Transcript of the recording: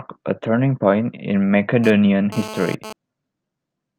a turning point in Macedonian history.